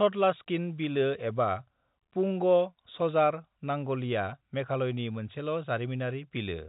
थडलास्किन बिलो एबा पुंग सजार नांगलीआ मेघालयनि मोनसेल' जारिमिनारि बिलो।